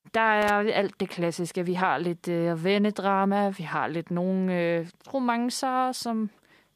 Der er alt det klassiske. Vi har lidt øh, vennedrama, vi har lidt nogle øh, romancer, som